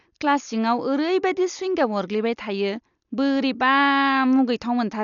Class सिङाव ओरैबायदि स्विंगाम अरग्लिबाय थायो, बोरैबा मुगैथाव मोनथारो!